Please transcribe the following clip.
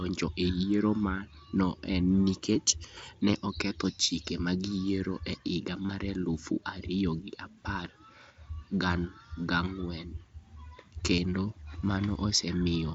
donjo e yiero, mano en nikech ne oketho chike mag yiero e higa mar elufu ariyo gi apar gangwen', kendo mano osemiyo